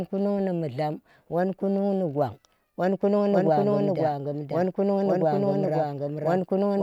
kunung ni mudlam, whon kunung ni gwan, whon kunung ni gwagum da, whon kunung ni gwagum vat, whon kunung ni